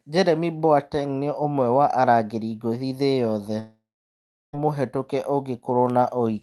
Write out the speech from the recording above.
" Jeremi Mboate nĩ ũmwe wa arangĩri ngũthi thĩ yothe, no-ũmũhetũke ũngĩkorwo na